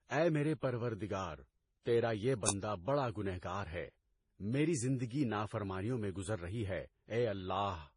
اے میرے پروردگار، تیرا یہ بندا بڑا گنہگار ہے، میری زندگی نا فرمانیوں میں گزر رہی ہے، اے اللہ!